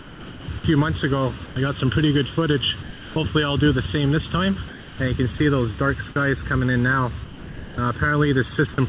few months ago, I got some pretty good footage. Hopefully I'll do the same this time. And you can see those dark skies coming in now. Uh, apparently this system